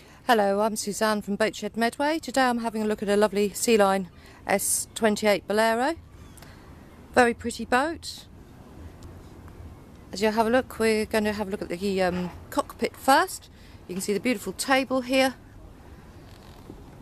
Hello, I'm Suzanne from Boatshed Medway. Today I'm having a look at a lovely Sealine S28 Bolero. Very pretty boat. As you have a look, we're going to have a look at the um, cockpit first. You can see the beautiful table here.